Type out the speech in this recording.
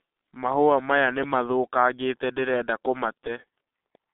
Mahua maya nĩ mathũkangĩte ndĩrenda kũmatee